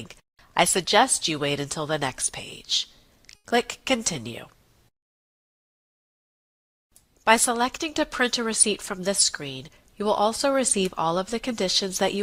I suggest you wait until the next page. Click Continue. By selecting to print a receipt from this screen, you will also receive all of the conditions that you